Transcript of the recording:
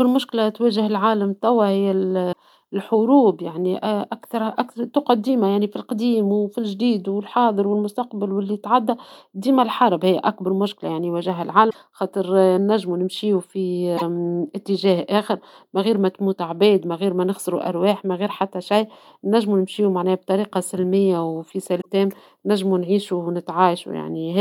مشكلة تواجه العالم توا هي ال-الحروب يعني أ-أكثرها أكثر تقدمها يعني في القديم وفي الجديد والحاضر والمستقبل واللي تعدى ديما الحرب هي أكبر مشكلة يعني يواجهها العالم خاطر آآ نجمو نمشيو في آآ مم إتجاه آخر من غير ما تموت عباد من غير ما نخسرو أرواح من غير حتى شي نجمو نمشيو معناه بطريقة سلمية وفي سلام تام نجمو نعيشو ونتعايشو يعني